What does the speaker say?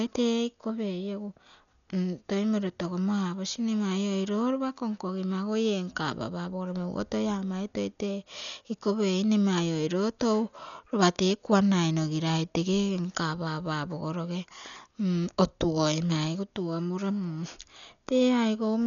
tee iko pei, egu toi mouiro togomo aaposi mne mai oiro lopa konkogim agui ee nka papa meguogo toi amai toi tee iko pei, mne mai oiro tou lopa tee kuanai nogirai tege ege nka papa pogoroge otugoimaigu tuomuro tee aigou